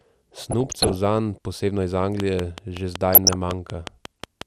Snubcev zanj, posebno iz Anglije, že zdaj ne manjka.